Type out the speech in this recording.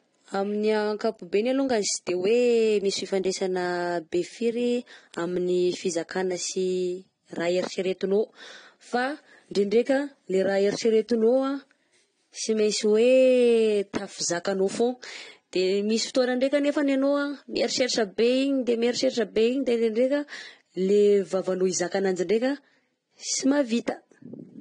Amin'ny ankapobeany alongany sy de hoe misy fifanandraisana be firy amin'ny fizakana sy sy raha eritreretinao fa ndrendreka le raha eritreretinao sy mainsy oe tafy zakanao fô, de misy fotona ndraika anefa anao mieritreritra be igny, de mieritreritra be igny de ndraindraika le vavanao hizaka agnanjy ndraika sy mahavita.